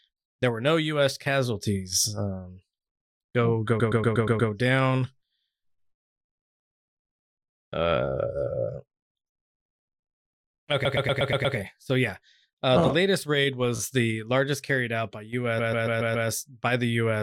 there were no U.S. casualties. Um, go go down. Uh, okay, so yeah, uh, oh. The latest raid was the largest carried out by U.S. by the U.S.